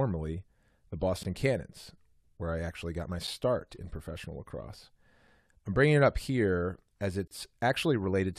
formerly the Boston Cannons, where I actually got my start in professional lacrosse. I'm bringing it up here as it's actually related